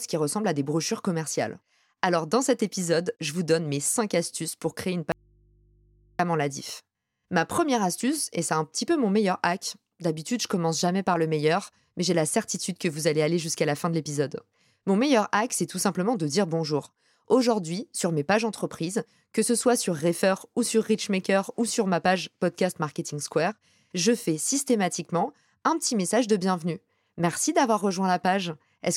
qui ressemblent à des brochures commerciales. Alors dans cet épisode, je vous donne mes 5 astuces pour créer une page vraiment la diff. Ma première astuce, et c'est un petit peu mon meilleur hack, d'habitude je commence jamais par le meilleur, mais j'ai la certitude que vous allez aller jusqu'à la fin de l'épisode. Mon meilleur hack, c'est tout simplement de dire bonjour. Aujourd'hui, sur mes pages entreprises, que ce soit sur Refer ou sur Richmaker ou sur ma page Podcast Marketing Square, je fais systématiquement un petit message de bienvenue. Merci d'avoir rejoint la page. Est-ce